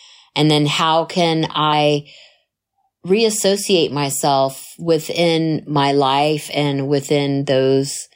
And then how can I reassociate myself within my life and within those